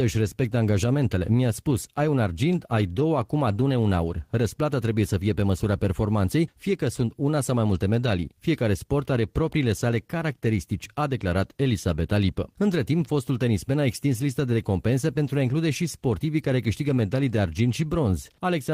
își respecte angajamentele. Mi-a spus, ai un argint, ai două, acum adune un aur. Răsplata trebuie să fie pe măsura performanței, fie că sunt una sau mai multe medalii. Fiecare sport are propriile sale caracteristici, a declarat Elisabeta Lipă. Între timp, fostul tenismen a extins lista de recompense pentru a include și sportivii care câștigă medalii de argint și bronz. Alexandru